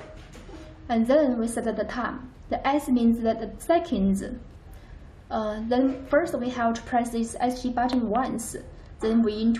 And then we set the time. The S means that the seconds. Uh, then first we have to press this ST button once, then we into